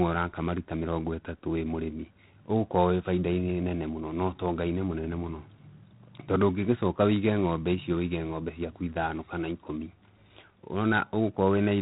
ũrakama rita mĩrongo ĩtatũ wĩ mũrĩmi ũgũkorwo wĩ baita-inĩ nene na ũtonga-inĩ mũnene mũno. Tondũ ũngĩgĩcoka ũige ng'ombe icio ũige ng'ombe ciaku ithano kana ikũmi, ũrona ũgũkorwo wĩna